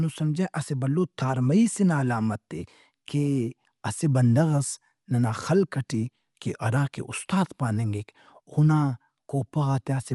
سمجھہ اسہ بھلو تارمئی سے نا علامت اے کہ اسہ بندغ ئس ننا خلق ئٹی کہ ہراکہ استاد پاننگک۔ اونا کوپغاتے آ اسہ